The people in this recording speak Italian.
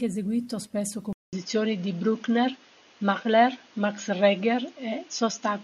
eseguito spesso composizioni di Bruckner, Mahler, Max Reger e Šostakovič.